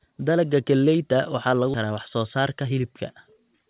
Dalagga galleyda waxaa lagu karaa wax soo saarka hilibka.